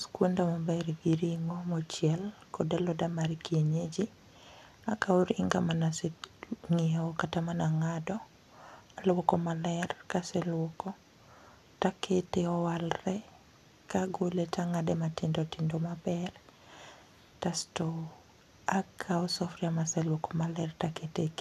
kuonda maber gi ring'o mochiel gi aloda mar kienyeji, akawo ringa mane ase nyiewo kata mane ang'ado, aluoko maler ka aseluoko to akete owalre kagole to ang'ade matindo tindo maber. Kasto akawo sufuria mane aseluoko maler to aketo e